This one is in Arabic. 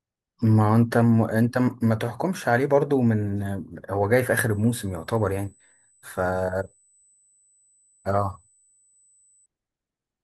ما هو انت م... انت م- ما تحكمش عليه برضه من هو جاي في اخر الموسم يعتبر يعني ف اه